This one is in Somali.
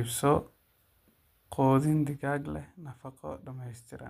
iibso quudin digaag leh nafaqo dhammaystiran.